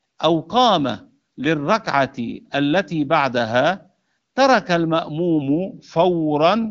او قام للركعه التي بعدها ترك الماموم فورا